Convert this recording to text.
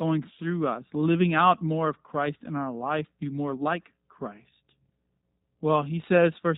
going through us, living out more of Christ in our life, be more like Christ. Well, he says, first